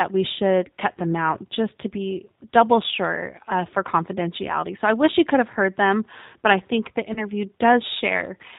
that we should cut them out just to be double sure uh, for confidentiality. So I wish you could have heard them, but I think the interview does share